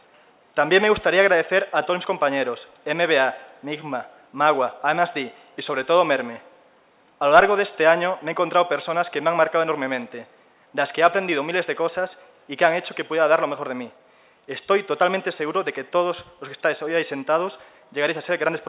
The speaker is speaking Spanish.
También me gustaría agradecer a todos mis compañeros, MBA, Migma, Magua, AMASDI y sobre todo Merme. A lo largo de este año me he encontrado personas que me han marcado enormemente, de las que he aprendido miles de cosas y que han hecho que pueda dar lo mejor de mí. Estoy totalmente seguro de que todos los que estáis hoy ahí sentados llegaréis a ser grandes